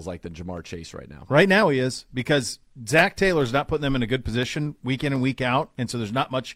like, than Ja'Marr Chase right now. Right now, he is because Zac Taylor's not putting them in a good position week in and week out, and so there's not much